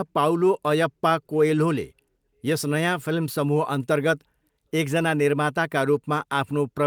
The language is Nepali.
पाउलो अयप्पा कोएल्होले यस नयाँ फिल्म समूहअन्तर्गत एकजना निर्माताका रूपमा आफ्नो